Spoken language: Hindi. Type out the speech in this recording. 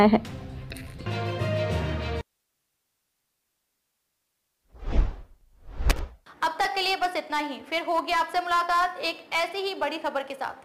है बस इतना ही फिर होगी आपसे मुलाकात एक ऐसी ही बड़ी खबर के साथ